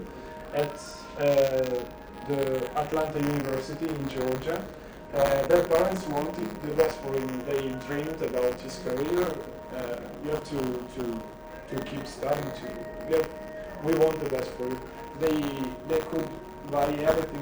at uh, the Atlanta University in Georgia. Uh, their parents wanted the best for him. They dreamed about his career. Uh, you have to, to, to keep studying. To you have, we want the best for you. They, they could buy everything